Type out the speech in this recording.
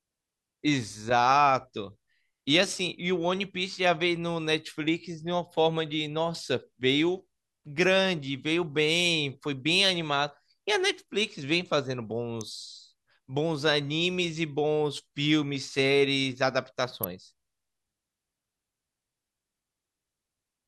Exato. E assim, e o One Piece já veio no Netflix de uma forma de, nossa, veio grande, veio bem, foi bem animado. E a Netflix vem fazendo bons, bons animes e bons filmes, séries, adaptações.